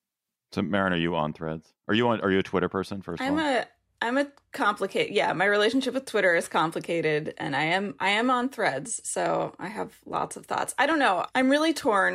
so Marin, are you on threads are you on are you a twitter person first i'm all? a I'm a complicated. Yeah, my relationship with Twitter is complicated, and I am I am on Threads, so I have lots of thoughts. I don't know. I'm really torn